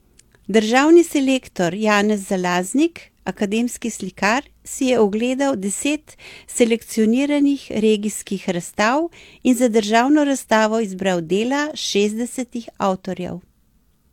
Državni selektor Janez Zalaznik, akademski slikar, si je ogledal deset selekcioniranih regijskih razstav in za državno razstavo izbral dela šestdesetih avtorjev.